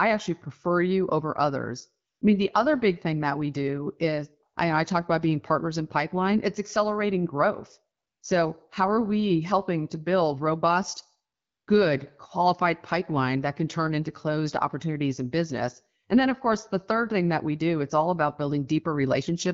I actually prefer you over others. I mean, the other big thing that we do is I, I talked about being partners in pipeline. It's accelerating growth. So how are we helping to build robust, good, qualified pipeline that can turn into closed opportunities in business? And then, of course, the third thing that we do, it's all about building deeper relationships